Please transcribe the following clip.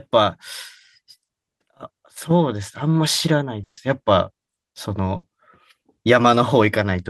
っぱ、そうです。あんま知らないです。やっぱ、その、山の方行かないと